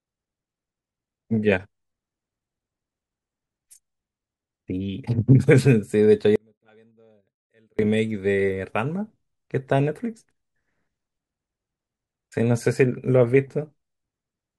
ya, sí. Sí, de hecho ayer remake de Ranma, que está en Netflix. Sí, no sé si lo has visto.